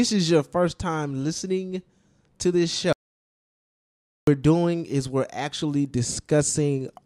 this is your first time listening to this show, we're doing is we're actually discussing